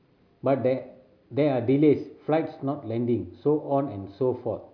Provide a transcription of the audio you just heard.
but there there are delays flights not landing so on and so forth